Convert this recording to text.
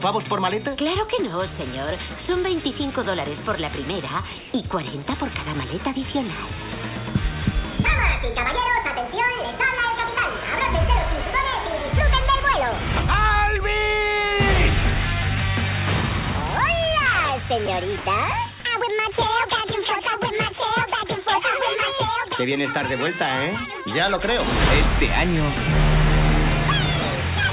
pavos por maleta? Claro que no, señor. Son 25 dólares por la primera y 40 por cada maleta adicional. Damas y caballeros, atención, les habla el capitán. Abróchense los cinturones y disfruten del vuelo. ¡Albi! Hola, señoritas. Ah, Qué bien estar de vuelta, ¿eh? Ya lo creo. Este año...